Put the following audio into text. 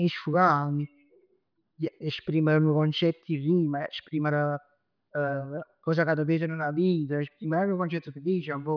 'e sfugà. 'E esprimere nu concetto in rima, esprimere 'e cos ca t' pesan d' 'a vita. Esprimere anche nu concett felice 'a vot.